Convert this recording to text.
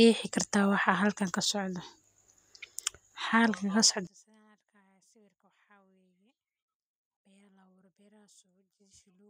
qeexi kartaa waxa halkan ka socda, waxaa kalkan kasocda sithan arkaya siwirka waxaa weye beera laabure, beerahaso jinsi lagu